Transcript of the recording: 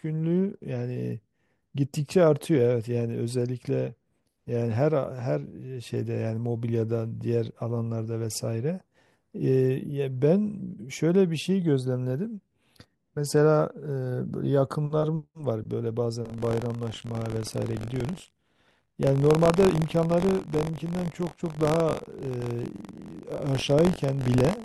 düşkünlüğü yani Gittikçe artıyor evet yani özellikle yani her her şeyde yani mobilyada diğer alanlarda vesaire. Ee, ya ben şöyle bir şey gözlemledim. Mesela e, böyle yakınlarım var böyle bazen bayramlaşma vesaire gidiyoruz. Yani normalde imkanları benimkinden çok çok daha e, aşağıyken bile